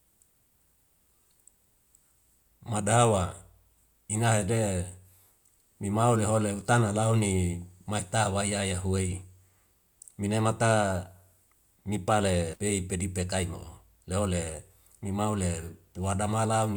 Madawa inga hede nimau lehole utana launi maikta wa iya yahu wei mine mata ni pale pei pedi pekai mo le ole nimau le tua dama dau